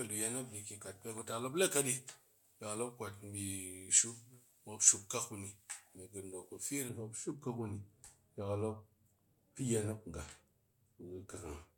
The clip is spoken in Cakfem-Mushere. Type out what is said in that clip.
luyen di ki kat pe ku tal yakal mop kwat mbi shuup ngdo ku fir, gindo ku fir mop shuup ka kuni yakal mop pɨ yine mop nga.